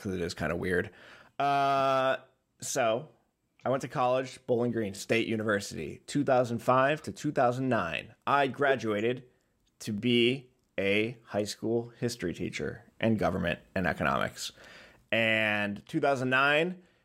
because it is kind of weird uh, so i went to college bowling green state university 2005 to 2009 i graduated to be a high school history teacher and government and economics and 2009